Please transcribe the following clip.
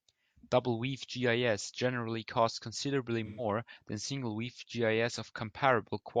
Double-weave gis generally cost considerably more than single-weave gis of comparable